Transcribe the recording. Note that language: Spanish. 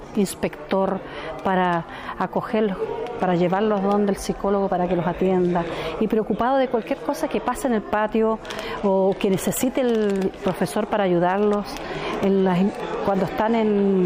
inspector para acogerlos, para llevarlos donde el psicólogo para que los atienda y preocupado de cualquier cosa que pase en el patio o que necesite el profesor para ayudarlos cuando están en,